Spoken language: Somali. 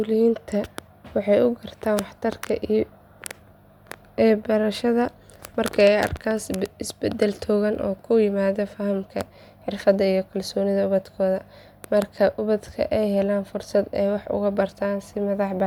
mas’uuliyiinta waxay u gartaan waxtarka ebarashada marka ay arkaan isbedel togan oo ku yimaada fahamka, xirfadda iyo kalsoonida ubadkooda. Marka ubadka ay helaan fursad ay wax ugu bartaan si madax